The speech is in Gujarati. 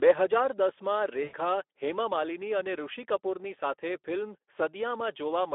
બે હજાર દસમાં રેખા, હેમા માલિની અને ઋષિ કપૂરની સાથે ફિલ્મ સદિયાંમાં જોવા